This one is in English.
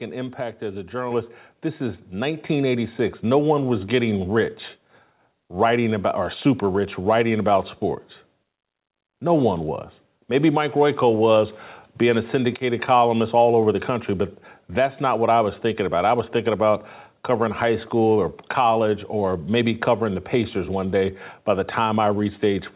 an impact as a journalist. This is 1986. No one was getting rich writing about, or super rich writing about sports. No one was. Maybe Mike Royko was being a syndicated columnist all over the country, but that's not what I was thinking about. I was thinking about covering high school or college or maybe covering the Pacers one day by the time I reached age